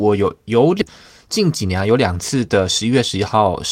我有有两近几年啊有两次的十一月十一号，